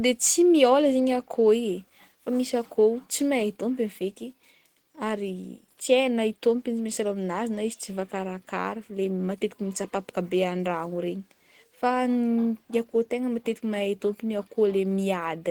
de tsy mihôla zegny akôho i e fa misy akôho tsy mahe tompony feky ary tsy haigny na i tompony miasa loha amin'azy na izy tsy voakarakara f'le matetiky mitsapapaka be andragno regny, fa ny akôho tegna matetiky mahe tompony akôho le miady